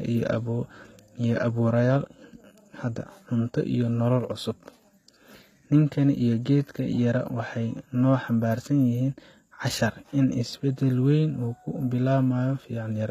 lagu abuurayo hadh, cunto, iyo nolol cusub. Ninkan iyo geedkan yaraa waxay noo xambaarsan yihiin cashar: in isbeddel weyn uu ka bilaabmo ficil yar.